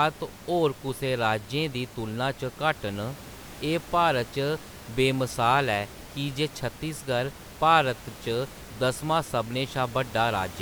होर कुसै राज्यें दी तुलना च घट्ट न, एह्‌‌ भारत च बेमसाल ऐ की जे छत्तीसगढ़ भारत च दसमां सभनें शा बड्डा राज्य